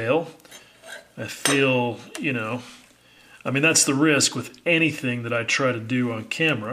fail. I feel, you know, I mean, that's the risk with anything that I try to do on camera.